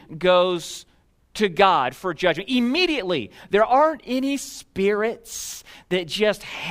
goes to God for judgment. Immediately, there aren't any spirits that just